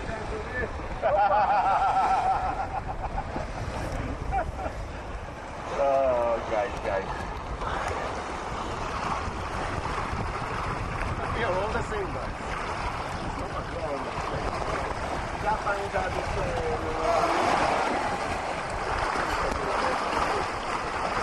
can do this. oh, guys, guys. Dodgers.